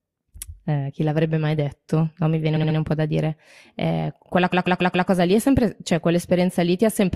eh, chi l'avrebbe mai detto? No, mi viene un po' da dire. Eh, quella cosa lì è sempre, cioè quell'esperienza lì ti ha sempre